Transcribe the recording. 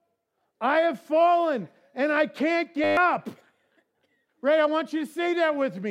I have fallen and I can't get up. Right? I want you to say that with me.